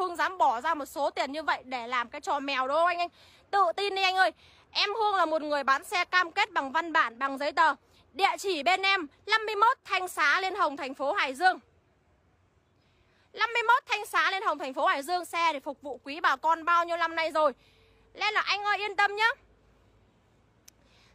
Hương dám bỏ ra một số tiền như vậy để làm cái trò mèo đâu anh anh Tự tin đi anh ơi Em Hương là một người bán xe cam kết bằng văn bản bằng giấy tờ Địa chỉ bên em 51 Thanh Xá Liên Hồng thành phố Hải Dương 51 Thanh Xá Liên Hồng thành phố Hải Dương Xe để phục vụ quý bà con bao nhiêu năm nay rồi Nên là anh ơi yên tâm nhé